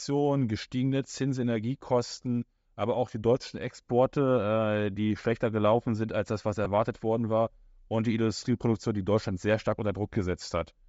Inflation, gestiegene Zinsenergiekosten, aber auch die deutschen Exporte, äh, die schlechter gelaufen sind als das, was erwartet worden war und die Industrieproduktion, die Deutschland sehr stark unter Druck gesetzt hat.